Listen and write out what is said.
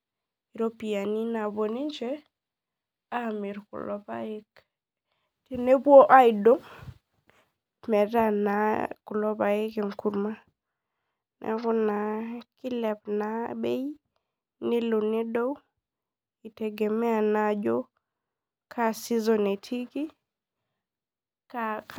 ropiyani napuo ninche amir kulo paek tenepuo aidong metaa na kulo paek enkurma neaku kilep na bei itegemea ajo ka season etiiki kaaja